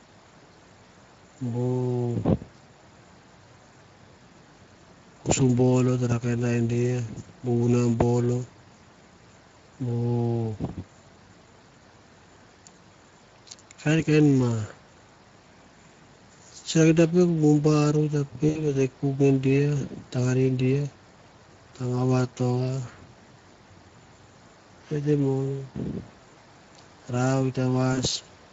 subon et ta kenda gia bu kaen kain ma et te kuk nge dia et te ngau vato ra ita vaes